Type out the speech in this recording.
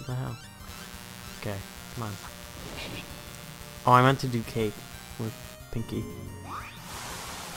what the hell? Okay, come on. Oh, I meant to do cake with Pinkie.